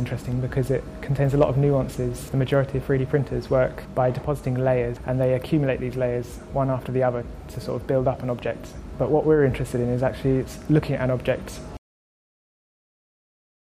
interesting because it contains a lot of nuances. The majority of 3D printers work by depositing layers and they accumulate these layers one after the other to sort of build up an object. But what we're interested in is actually looking at an object